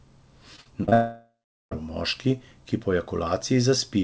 udaru moški, ki po ejakulaciji zaspijo.